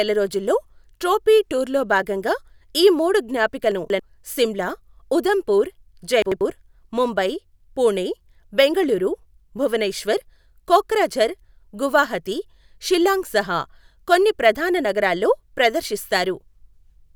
నెల రోజుల్లో, ట్రోఫీ టూర్లో భాగంగా ఈ మూడు జ్ఞాపికలను సిమ్లా, ఉధంపూర్, జైపూర్, ముంబై, పుణె, బెంగళూరు, భువనేశ్వర్, కోక్రాఝార్, గువాహతి, షిల్లాంగ్ సహా కొన్ని ప్రధాన నగరాల్లో ప్రదర్శిస్తారు.